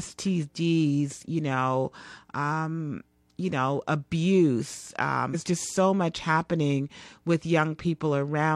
stds you know um you know, abuse. Um, is just so much happening with young people around